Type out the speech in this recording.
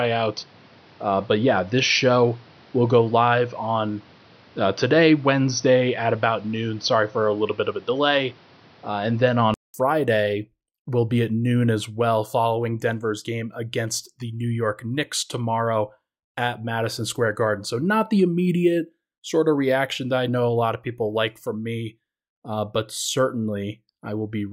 out. Uh, but yeah, this show will go live on uh, today, Wednesday at about noon. Sorry for a little bit of a delay. Uh, and then on Friday, will be at noon as well, following Denver's game against the New York Knicks tomorrow at Madison Square Garden. So, not the immediate sort of reaction that I know a lot of people like from me, uh, but certainly I will be